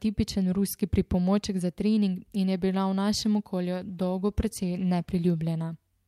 tipičen ruski pripomoček za trening in je bila v našem okolju dolgo precej nepriljubljena.